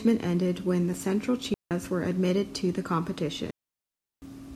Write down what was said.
ended when the Central Cheetahs were admitted to the competition.